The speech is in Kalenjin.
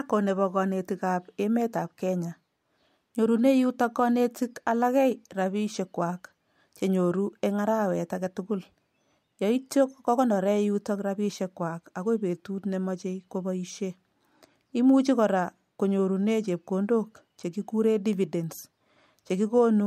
Sacco nebo kanetikab emetab Kenya, nyorune yutok kanetik alakei rabiishekwak che nyoru eng arawet age tugul, yoityo kokonore yutok rabiishekwak akoi betut ne machei koboisie. Imuchi kora konyorune chepkondok che kikure dividence che kikonu